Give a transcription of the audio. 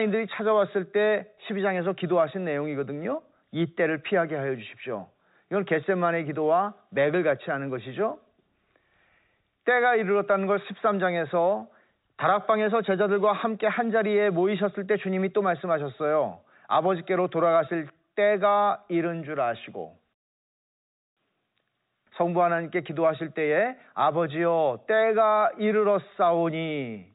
헬라인들이 찾아왔을 때 12장에서 기도하신 내용이거든요. 이 때를 피하게 하여 주십시오. 이건 겟세만의 기도와 맥을 같이 하는 것이죠. 때가 이르렀다는 걸 13장에서 다락방에서 제자들과 함께 한자리에 모이셨을 때 주님이 또 말씀하셨어요. 아버지께로 돌아가실 때가 이른 줄 아시고 성부 하나님께 기도하실 때에 아버지여 때가 이르렀사오니